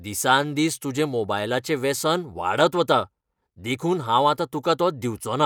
दिसांदिस तुजें मोबायलाचें वेसन वाडत वता, देखून हांव तुकांआतां तो दिवंचोना.